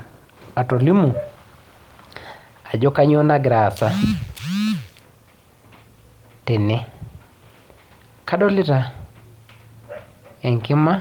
atolimu ajo kanyoo nagira aasa tene. Kadolita enkima